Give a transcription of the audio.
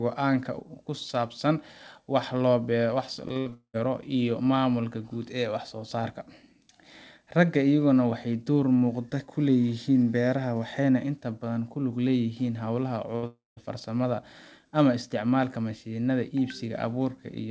go'aanka ku saabsan wax la beero, iyo maamulka guud ee wax-soo-saarka. Ragga iyaguna waxay door muuqda ku leeyihiin beeraha, waxayna inta badan ku lug leeyihiin hawlaha culus farsamada ama isticmaalka mashiinnada, iibsiga abuurka, iyo